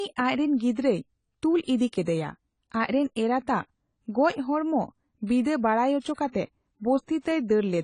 ᱟᱡᱨᱮᱱ ᱜᱤᱫᱽᱨᱟᱹᱭ ᱛᱩᱞ ᱤᱫᱤ ᱠᱮᱫᱮᱭᱟ, ᱟᱡᱨᱮᱱ ᱮᱨᱟᱛᱟᱫ ᱜᱚᱪ ᱦᱚᱲᱢᱚ ᱵᱤᱫᱟᱹ ᱵᱟᱰᱟᱭ ᱚᱪᱚᱠᱟᱛᱮ ᱵᱚᱥᱛᱤᱛᱮᱭ ᱫᱟᱹᱲ ᱞᱮᱫᱟ